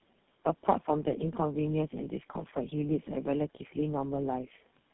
apart from the inconvenience and discomfort he leads a relatively normal life